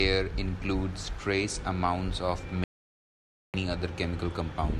air includes trace amounts of many other chemical compounds.